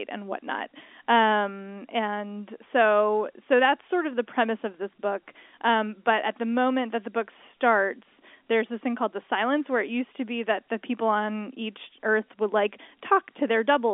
and whatnot. Um, and so, so that's sort of the premise of this book. Um, but at the moment that the book starts, there's this thing called the silence, where it used to be that the people on each Earth would like talk to their doubles